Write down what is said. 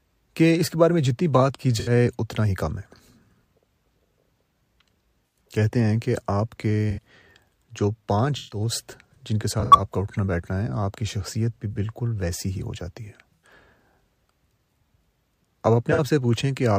کہ اس کے بارے میں جتنی بات کی جائے اتنا ہی کم ہے کہتے ہیں کہ آپ کے جو پانچ دوست جن کے ساتھ آپ کا اٹھنا بیٹھنا ہے آپ کی شخصیت بھی بالکل ویسی ہی ہو جاتی ہے اب اپنے آپ سے پوچھیں کہ آپ